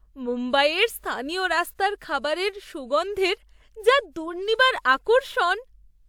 মুম্বাইয়ের স্থানীয় রাস্তার খাবারের সুগন্ধের যা দুর্নিবার আকর্ষণ!